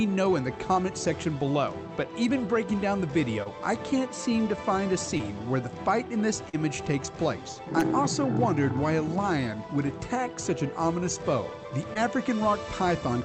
know in the comment section below. But even breaking down the video, I can't seem to find a scene where the fight in this image takes place. I also wondered why a lion would attack such an ominous foe. The African rock python